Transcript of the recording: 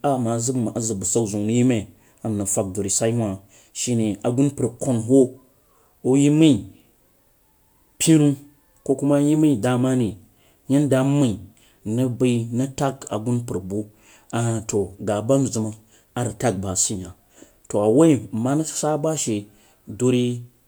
ama zam rig a zag bushu zeun rig teh mei nrig fag duri sanwuh shi ne ganmpar kan wuh ku rig yeh mai penu ko kuma yeh mai dama ri yen, dah nmai nrig bai nrig taga gunmpar bu oh to qah ba nzam nrig tag bu tu a wuh nma sah ba ah to qah ba nzam nti tag bu tu a wuh nma sah ba shi duri,